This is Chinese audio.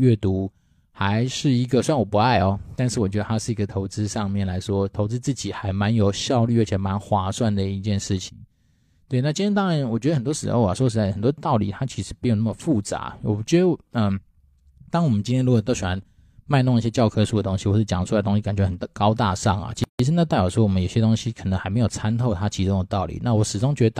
阅读。还是一个，虽然我不爱哦，但是我觉得它是一个投资上面来说，投资自己还蛮有效率，而且蛮划算的一件事情。对，那今天当然，我觉得很多时候啊，说实在，很多道理它其实没有那么复杂。我觉得，嗯，当我们今天如果都喜欢卖弄一些教科书的东西，或是讲出来东西感觉很高大上啊，其实那代表说我们有些东西可能还没有参透它其中的道理。那我始终觉得